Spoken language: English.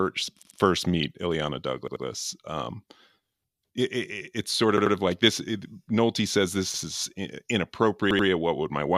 first first meet Illeana Douglas. Um, it, it, it's sort of like this. It, Nolte says this is inappropriate. What would my